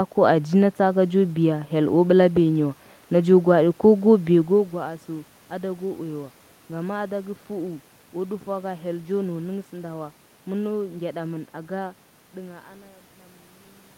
go aji dlungɚr na bwanya ada go aji dlungɚr na bwanya adaga aji nda tsaga cho biya hyel blabiyanyi wa najo gwaɗi ko ko biya ko gwaa sɚu ada go uyawa ngama ada ka fu i o dufua hyel ja nau nɚnghɚ gɚnda wa mɚno ngyaɗamɚh aga dɚngha ana naman mɚno nau